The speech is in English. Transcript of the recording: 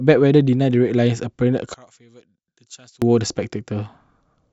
bad weather denied the Red Lions a perennial crowd favourite the chance to wow the spectator